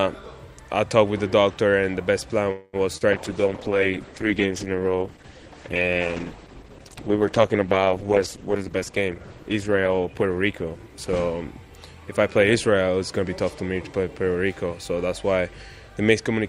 I talked with the doctor, and the best plan was try to don't play three games in a row, and we were talking about what is what is the best game, Israel or Puerto Rico. So if I play Israel, it's gonna be tough for me to play Puerto Rico. So that's why the miscommunication.